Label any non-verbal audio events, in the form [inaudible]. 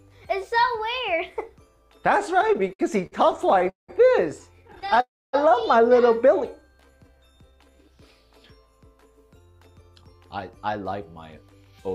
so weird. [laughs] That's right, because he talks like this. No, I love my little not Billy. I, I like my